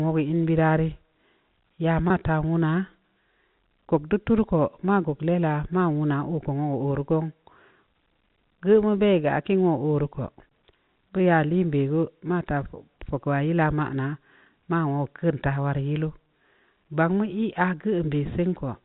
wogu in beuraa re, ya ma taa wuna, gog deu turuu koo, maa gog lella maa gog wunaa, oo koo wogu oo rii gong. geuh mu bei geu aah kiin wogu oo rii koo, beu yai llin beh geuma taah fogwaa yilaa maa naa, maa wogu keud taa wora yilu, baan mu yi aah geun be sen ko,